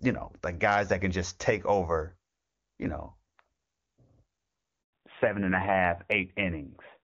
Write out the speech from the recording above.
you know, like guys that can just take over, you know, seven and a half, eight innings.